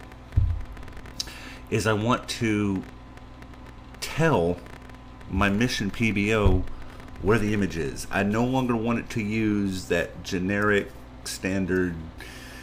is I want to tell my Mission PBO where the image is. I no longer want it to use that generic standard,